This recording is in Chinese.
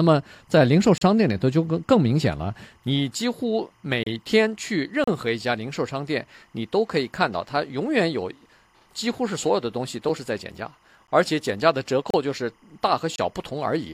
么在零售商店里头就更更明显了，你几乎每天去任何一家零售商店，你都可以看到，它永远有，几乎是所有的东西都是在减价。而且减价的折扣就是大和小不同而已。